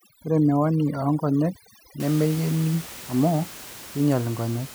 ore miwanini oo nkonyek nemeyieni amuu kiinyal nkonyek